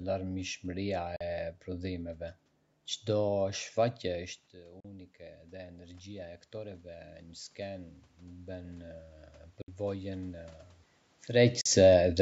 larmishmëria e prodhimeve. Çdo shfaqje është unike, dhe energjia e aktorëve në skenë e bën përvojën tërheqëse